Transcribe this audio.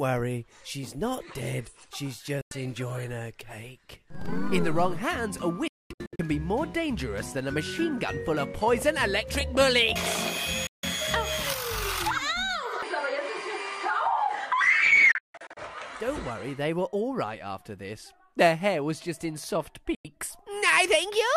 worry, she's not dead She's just enjoying her cake. In the wrong hands, a whisk can be more dangerous than a machine gun full of poison electric bullets. Don't worry, they were alright after this. Their hair was just in soft peaks thank you?